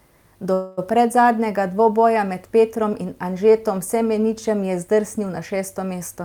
Do predzadnjega dvoboja med Petrom in Anžetom Semeničem je zdrsnil na šesto mesto.